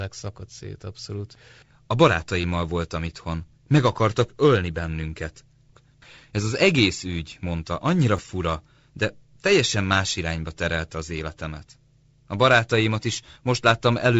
szakadt szét abszolút. A barátaimmal voltam itthon. Meg akartak ölni bennünket. Ez az egész ügy, mondta, annyira fura, de teljesen más irányba terelte az életemet. A barátaimat is most láttam